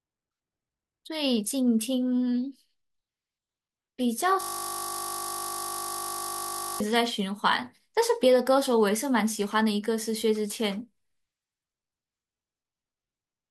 最近听比较直在循环。但是别的歌手我也是蛮喜欢的，一个是薛之谦，